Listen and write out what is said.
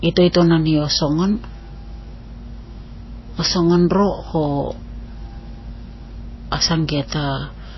itoiton ani osongon, osongon ro ko asange ta